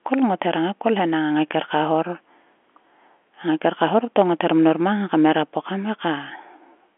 kol. ngot hera ngai kol he. Enang a ngaiker ka hor. A ngaiker ka ho to ngot hera mnor mang he. Kam hera pokham he ka